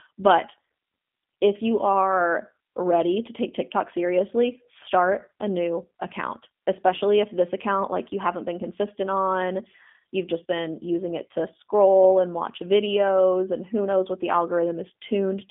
But if you are ready to take TikTok seriously, start a new account, especially if this account, like you haven't been consistent on, you've just been using it to scroll and watch videos, and who knows what the algorithm is tuned